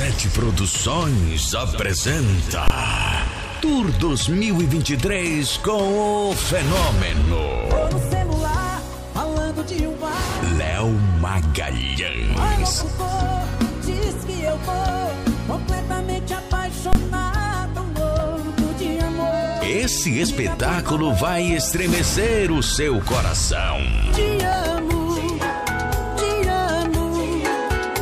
Sete Produções apresenta Tour 2023 com o Fenômeno. Tô no celular, falando de um bar. Léo Magalhães. Ai, diz que eu vou, completamente apaixonado, louco de amor. Esse espetáculo vai estremecer o seu coração. Te amo